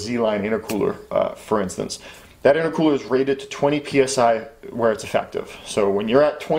Z-Line intercooler, uh, for instance. That intercooler is rated to 20 PSI where it's effective. So when you're at 20